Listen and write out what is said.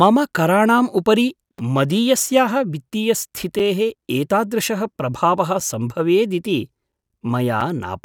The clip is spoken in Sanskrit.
मम कराणाम् उपरि मदीयस्याः वित्तीयस्थितेः एतादृशः प्रभावः सम्भवेदिति मया